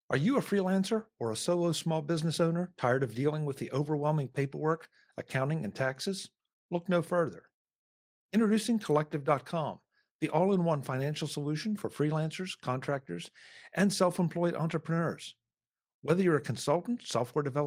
Are you a freelancer or a solo small business owner tired of dealing with the overwhelming paperwork, accounting, and taxes? Look no further. Introducing Collective.com, the all in one financial solution for freelancers, contractors, and self employed entrepreneurs. Whether you're a consultant, software